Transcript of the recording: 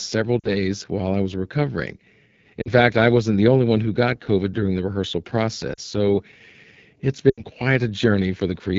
several days while I was recovering. In fact, I wasn't the only one who got COVID during the rehearsal process, so it's been quite a journey for the